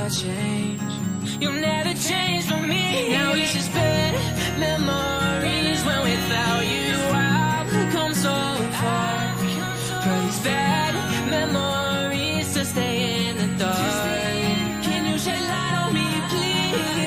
change. You'll never change for me. Now it's just better.